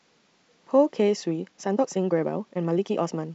Poh Kay Swee Santokh Singh Grewal and Maliki Osman